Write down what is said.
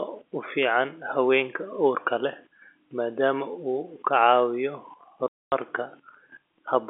u fiican haweenka uurka leh maadaama uu ka caawiyo horumarka